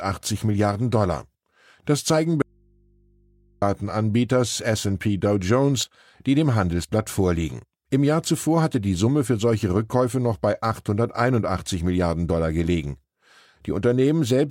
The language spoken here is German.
Milliarden Dollar. Das zeigen Finanzdatenanbieters SP Dow Jones, die dem Handelsblatt vorliegen. Im Jahr zuvor hatte die Summe für solche Rückkäufe noch bei 881 Milliarden Dollar gelegen. Die Unternehmen selbst